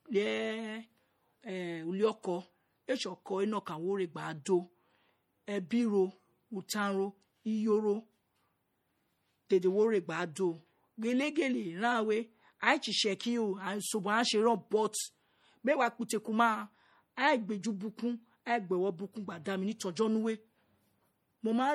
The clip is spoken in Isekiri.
re ivi-oko ēē se oko we nokan wo re gba do ebi ro utan ro iye ro dede wo re gbāā do gelegele ina ghan we oghan esi itsekiri aghan usobo owuni ghan se but mēē wa kpa itekun kpa ma aghan ā ēē gba eju bukun ā ēē gba ewo bukuru gba da mi ni to ojo nuise mo ma